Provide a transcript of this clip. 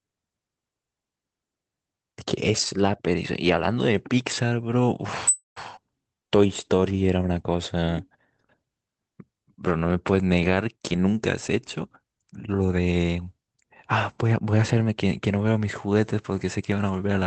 Es que es la peli. Y hablando de Pixar, bro, uf, Toy Story era una cosa. Bro, no me puedes negar que nunca has hecho lo de Ah, voy a, voy a hacerme que, que no veo mis juguetes porque sé que van a volver a la